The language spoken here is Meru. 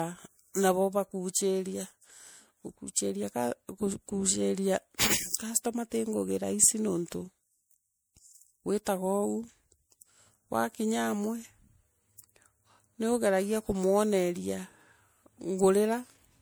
nabo bakuuchiria. Gukuuchiria customer tii ngigii raisi nontu wistaga oou, wakinya amwe niugeragia kumwoneria ngurira.